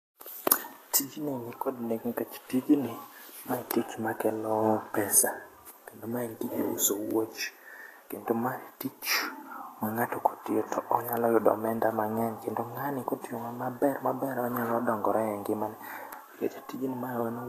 Tijni nikod nengo nikech tijni ma tich makelo pesa, ma en tich mar uso wuoch kendo ma en tich ma kangato tiyo tonyalo yudo omenda mangeny kendo ngani kotiyo maber ,maber onyalo dongore e ngimane. Nikech tijni mae en tij